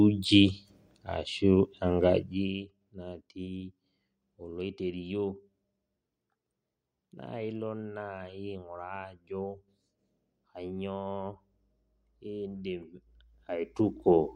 suuji, ashu enkaji natii oloiterio, nailo naji aing'uraa ajo kanyioo idim aituko